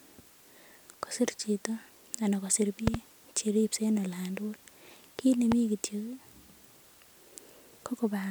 kosir chito ana kosir biik cheripse en olan tugul. Kit nemii kityok ih ko